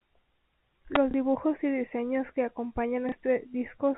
Los dibujos y diseños que acompañan este disco